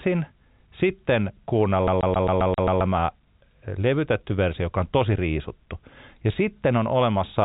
sitten kuunnella tämä levytetty versio, joka on tosi riisuttu. Ja sitten on olemassa